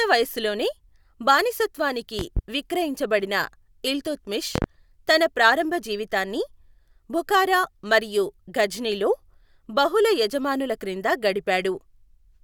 వయస్సులోనే బానిసత్వానికి విక్రయించబడిన ఇల్తుత్మిష్ తన ప్రారంభ జీవితాన్ని బుఖారా మరియు ఘజ్నీలో బహుళ యజమానుల క్రింద గడిపాడు.